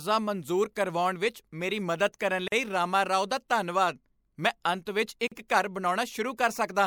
ਮਨਜ਼ੂਰ ਕਰਵਾਉਣ ਵਿੱਚ ਮੇਰੀ ਮਦਦ ਕਰਨ ਲਈ ਰਾਮਾਰਾਓ ਦਾ ਧੰਨਵਾਦ। ਮੈਂ ਅੰਤ ਵਿੱਚ ਇੱਕ ਘਰ ਬਣਾਉਣਾ ਸ਼ੁਰੂ ਕਰ ਸਕਦਾ